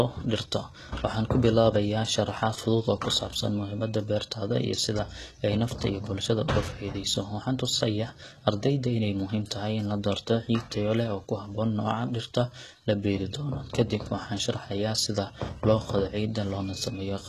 dhirta, waxaan ku bilaabayaa sharaxaad fudud oo ku saabsan muhiimadda beertada iyo sida ay nafta iyo bulshada uga faa’iideyso. Waxaan tusayaa ardayda inay muhiim tahay in la doorto ciid tayo leh oo ku habboon nooca dhirta la beeri doono. Kadib waxaan sharxayaa sida loo qodo ciidda, loona sameeyo